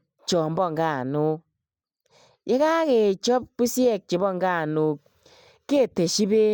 chombo nganuk. Yekakechop pusiek chebo inganuk ketesyi beek